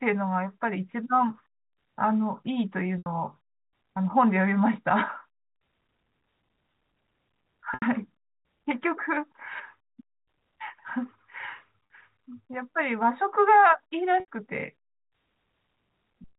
いうのが、やっぱり一番、あの、いいというのを、あの、本で読みました。はい。結局、やっぱり和食がいいらくて、